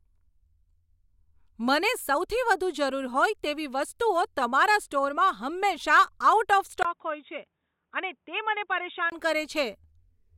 મને સૌથી વધુ જરૂર હોય તેવી વસ્તુઓ તમારા સ્ટોરમાં હંમેશાં આઉટ ઓફ સ્ટોક હોય છે અને તે મને પરેશાન કરે છે.